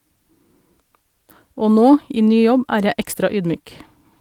Og nå, i ny jobb, er jeg ekstra ydmyk.